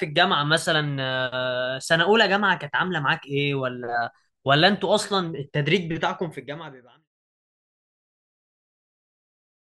الجامعة مثلا آه، سنة اولى جامعة كانت عاملة معاك ايه ولا ولا انتوا اصلا التدريج بتاعكم في الجامعة بيبقى عامل ازاي كلمنا عن ال- ال- ال-